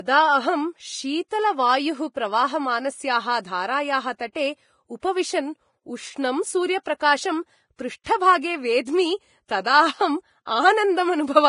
यदा अहं शीतलवायुः प्रवहमानस्याः धारायाः तटे उपविशन् उष्णं सूर्यप्रकाशं पृष्ठभागे वेद्मि, तदा अहम् आनन्दम् अनुभवामि।